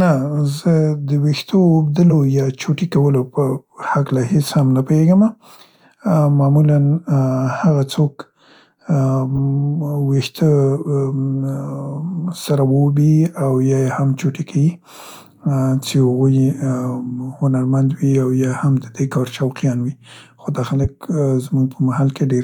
نه، زه د ویښتو اوبدلو یا چوټي کولو په هکله هیڅ هم نه پوهیګمه. ا، معمولاً، ا، هغه څوک ام ویښته اُ، سره اوبي یا یې هم چوټي کوي چې هنرمند وي یا هم د دې کار شوقیان وي خو دا خلک زموږ په محل کې ډير